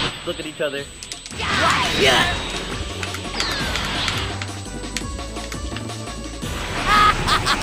Look at each other. Yeah.